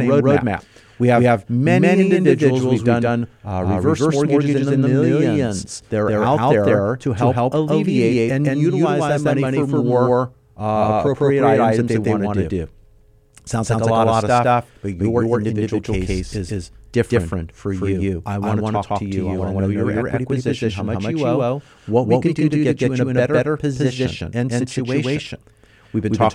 same roadmap. We have many individuals, we've done uh, reverse mortgages in the millions that are out there to help alleviate and utilize that money for more uh, appropriate items that they want to do. Sounds like a lot of stuff, but your individual case is different for you. I want to talk to you. I want to know your equity position, how much you owe, what we can do to get you in a better position and situation. We've been